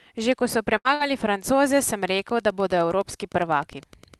Že ko so premagali Francoze, sem rekel, da bodo evropski prvaki.